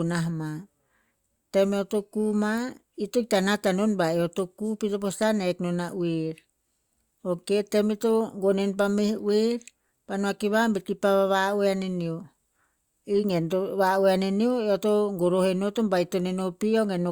gunah ma. Tem eo to ku ma, ito ikta nat anon ba eo to ku pi i to pusan hek non a oer. Ok, tem ito gon en pa meh oer pa no ki vambet ki pa vava oe aneneo. I gen to va oe aneneo eo togoroh eno eo to baiton enon pi eo gen o